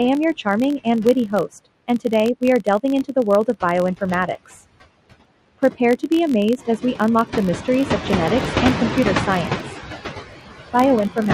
am your charming and witty host, and today we are delving into the world of bioinformatics. Prepare to be amazed as we unlock the mysteries of genetics and computer science. Bioinformatics,